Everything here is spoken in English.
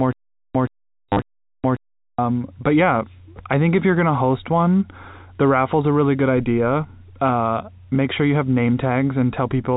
more Um, but yeah, I think if you're going to host one, the raffle's a really good idea. Uh, make sure you have name tags and tell people